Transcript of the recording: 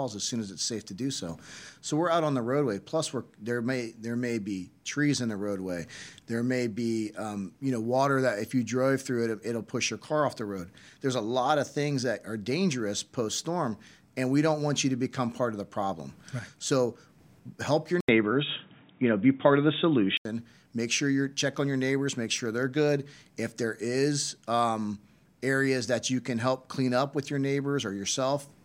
as soon as it's safe to do so. So we're out on the roadway. Plus, we're, there may there may be trees in the roadway, there may be um, you know water that if you drove through it, it'll push your car off the road. There's a lot of things that are dangerous post storm and we don't want you to become part of the problem. Right. So help your neighbors, you know, be part of the solution. Make sure you check on your neighbors, make sure they're good. If there is um, areas that you can help clean up with your neighbors or yourself,